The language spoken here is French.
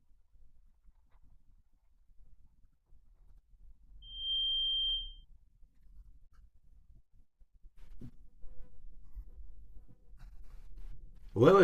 Ouais, ouais,